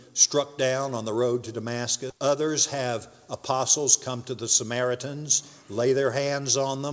struck down on the road to Damascus. Others have apostles come to the Samaritans, lay their hands on them,